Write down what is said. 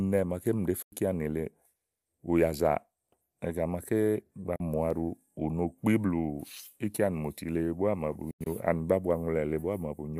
màaké émi ɖèé fe íkeanì èle ùyàzà ègà màa ké ba mù aɖu ù ù no kpí blù íkeanì mòti le búá màa bu nyo ani bábua ŋɔɛ̀ màa bu nyo